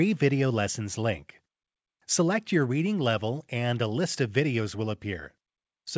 video lessons link. Select your reading level and a list of videos will appear.